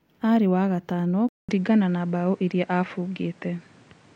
Arĩ wa gatano kũringana na mbao iria abũngĩte.